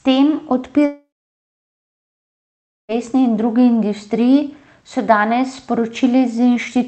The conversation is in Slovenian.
tem odpira lesni in drugi industriji, so danes sporočili z